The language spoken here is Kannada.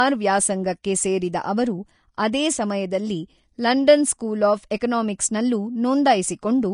ಬಾರ್ ವ್ಯಾಸಂಗಕ್ಕೆ ಸೇರಿದ ಅವರು ಅದೇ ಸಮಯದಲ್ಲಿ ಲಂಡನ್ ಸ್ಕೂಲ್ ಆಫ್ ಎಕನಾಮಿಕ್ಸ್‌ನಲ್ಲೂ ನೋಂದಾಯಿಸಿಕೊಂಡು